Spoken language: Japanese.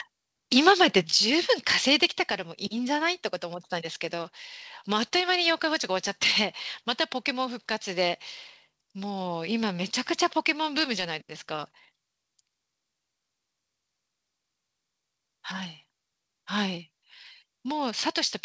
今まで十分稼いできたからもういいんじゃないとかと思ってたんですけど、もうあっという間に妖怪ウォッチが終わっちゃって、またポケモン復活で、もう今めちゃくちゃポケモンブームじゃないですか。はい。はい。もうサトシとピ